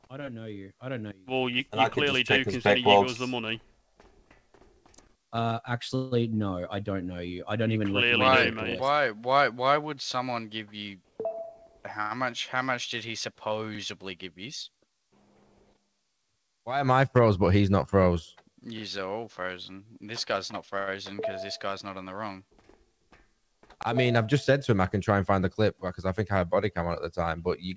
I don't know you. I don't know you. Well, you, you clearly do consider was the money. Uh, actually, no, I don't know you. I don't even clearly why, why, why, why would someone give you? How much? How much did he supposedly give you? Why am I froze but he's not froze? You're all frozen. This guy's not frozen because this guy's not on the wrong. I mean, I've just said to him I can try and find the clip because uh, I think I had body cam on at the time. But you